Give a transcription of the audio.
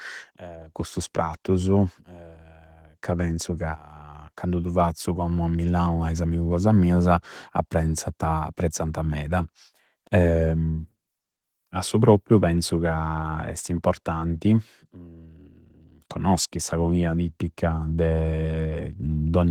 custus prattusu ca penzu ca, candu du fazzu commu a Milau a is amiguu cosa miasa, appressanta, apprezzanta meda. A su propriu penzu ca esti importanti connoschi sa coghia tipica de dogna